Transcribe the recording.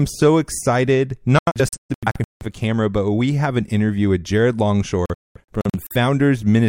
so excited, not just to be back in front of a camera, but we have an interview with Jared Longshore from the Founders